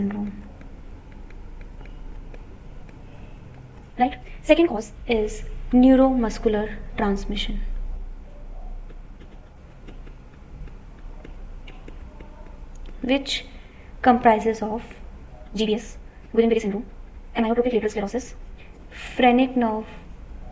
syndrome right second cause is neuromuscular transmission which comprises of GBS, Guillain-Barré syndrome, amyotrophic lateral sclerosis phrenic nerve